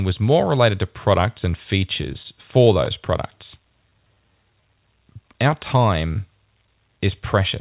was more related to products and features for those products. Our time is precious.